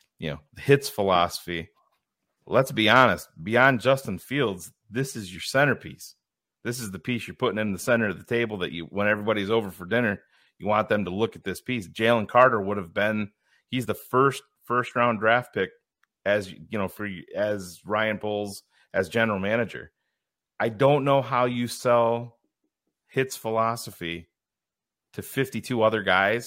you know HITS philosophy let's be honest, beyond Justin Fields, this is your centerpiece. This is the piece you're putting in the center of the table that you, when everybody's over for dinner, you want them to look at this piece. Jalen Carter would have been, he's the first first round draft pick as you know for as Ryan Poles as general manager. I don't know how you sell HITS philosophy to 52 other guys